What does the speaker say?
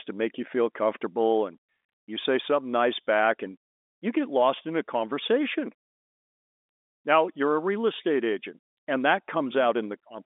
to make you feel comfortable. And you say something nice back, and you get lost in a conversation. Now, you're a real estate agent, and that comes out in the